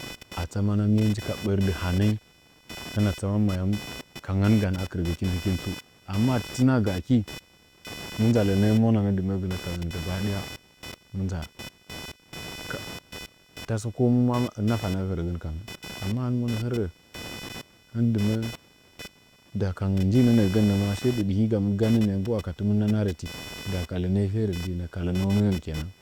a tsamana maye nji ka ɓɚrdɨ hanɚnyi hɨna tsama mayam kangɚn ganɚ a kɨrɚgɚkih tsu amma achi tɨna gɚ aki mɨ jalɚ nɚɚ mwananɚ dɨmɚgɨnɚ sɚn gaba daya ka tasɚ kou nofanɚ akɨrɚgɚn kangɚn amma hin rɚ hin dɨ mɚɚ da kangɚn njinɚ nɚɚgɚn ma mashiye ɗɚɗɚ higamɨn ganama bwang tɨmɨn nana rɚti daka lɚnɚnyi fere njinɚ ka lɚnɚu nɚngɚn kenan.